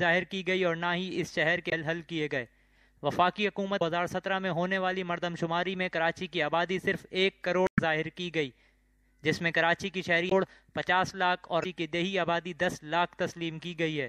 ظاہر کی گئی اور نہ ہی اس شہر مسائل حل کیے گئے وفاقی حکومت ہزار سترہ میں ہونے والی مردم شماری میں کراچی کی آبادی صرف ایک کروڑ ظاہر کی گئی جس میں کراچی کی شہری کروڑ پچاس لاکھ اور کی دیہی آبادی دس لاکھ تسلیم کی گئی ہے